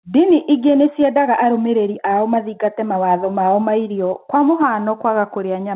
Ndini ingĩ nĩciendaga arũmĩrĩrĩ ao mathingate mawatho mao ma irio kwa mũhiano kwaga kũrĩa